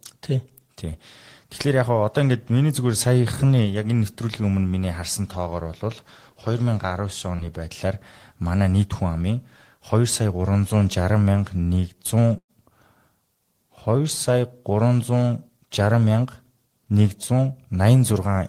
Тий. Тий. Тэгэхээр яг одоо ингээд миний зүгээр саяхны яг энэ нэвтрүүлгийн өмнө миний харсан тоогоор бол 2019 оны байдлаар манай нийт хүн амын 2 сая 360 мянга 100 2 сая 360 мянга 186